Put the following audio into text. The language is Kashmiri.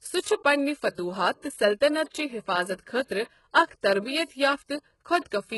سُہ چھُ پنٕنۍ فتوحات تہٕ سلطنت چہِ حِفاظت خٲطرٕ اکھ تربیت یافتہٕ، خۅد کفیل